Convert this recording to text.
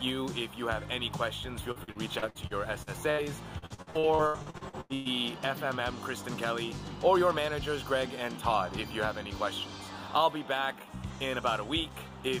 you. If you have any questions, feel free to reach out to your SSAs or the FMM, Kristen Kelly, or your managers, Greg and Todd, if you have any questions. I'll be back in about a week. If